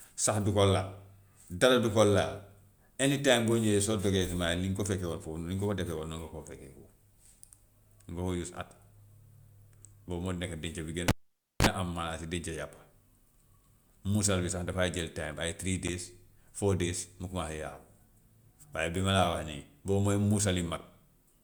sax du ko laal, dara du ko laal, any time boo ñëwee soo duggee ni nga ko fekkeewaat foofu ni nga ko fa defee woon noonu nga koo fekkee foofu, mun nga koo use at, boobu moo nekk denc bi gën, a am maanaa si denc yàpp. Muusal bi sax dafay jël time, ay three days, four days mu commencer yàqu, waaye bi ma la wax nii boobu mooy muusali mag,